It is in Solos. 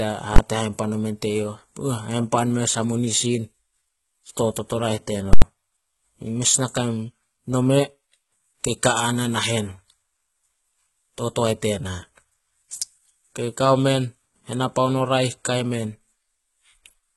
hate hainpan omen teyouh, "Puoh, hainpan mes hamunisin to totot o raeh teno." Yi mes nakai nome kei ka ana nahen to toae tena. Ok, kao men, henapoan o raeh kai men.